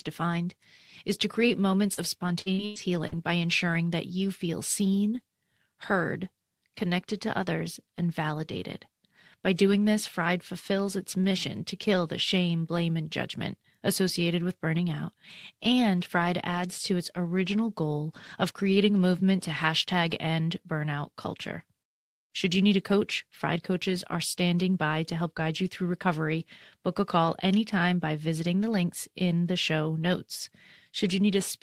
defined, is to create moments of spontaneous healing by ensuring that you feel seen, heard, connected to others, and validated. By doing this, Fried fulfills its mission to kill the shame, blame, and judgment associated with burning out. And Fried adds to its original goal of creating a movement to hashtag end burnout culture. Should you need a coach, Fried Coaches are standing by to help guide you through recovery. Book a call anytime by visiting the links in the show notes. Should you need a